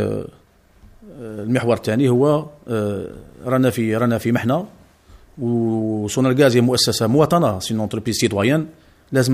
آه، المحور الثاني هو آه، رانا في رانا في محنه الغاز هي مؤسسه مواطنه سين اونتربريز سيتويان لازم